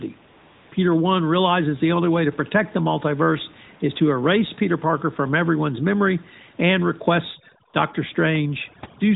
Peter 1 realizes the only way to protect the multiverse is to erase Peter Parker from everyone's memory and requests Doctor Strange do